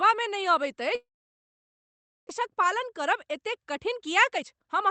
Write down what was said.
बुझबामे नहि अबैत अछि क पालन करब एतेक कठिन किएक अछि। हम